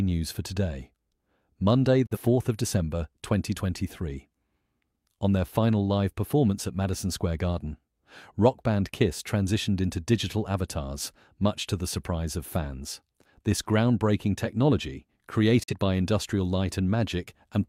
news for today, Monday, the 4th of December, 2023. On their final live performance at Madison Square Garden, rock band Kiss transitioned into digital avatars, much to the surprise of fans. This groundbreaking technology, created by Industrial Light and Magic and